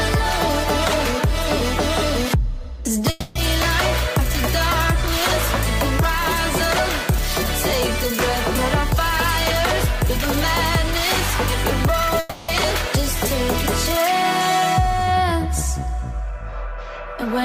when